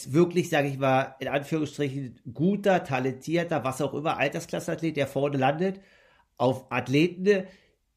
wirklich, sage ich mal, in Anführungsstrichen guter, talentierter, was auch immer, Altersklassenathlet, der vorne landet, auf Athleten,